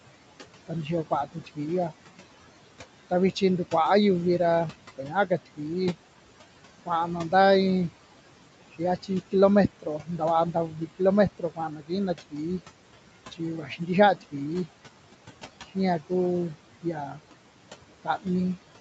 ta nixiyo kuaa tu tikuiva ta vichi ntukuaa yuvi ra koñaaka tikuii kuaana nta in xia yachi kilometro nta vaa, nta uvi kilometro kuana kiina tikui chi vaxi ntixiaa tikui xiia kuu ya kani.